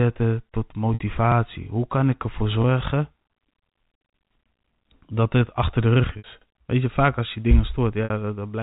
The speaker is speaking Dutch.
omzetten tot motivatie? Hoe kan ik ervoor zorgen dat dit achter de rug is? Weet je, vaak als je dingen stoort, ja, dan